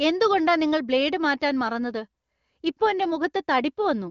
എന്തുകൊണ്ടാ നിങ്ങൾ ബ്ലേഡ് മാറ്റാൻ മറന്നത്? ഇപ്പോ എന്‍റെ മുഖത്ത് തടിപ്പ് വന്നു